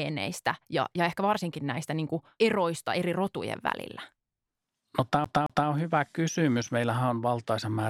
geeneistä ja, ja ehkä varsinkin näistä niin kuin eroista eri rotujen välillä? No tämä on hyvä kysymys. Meillähän on valtaisa määrä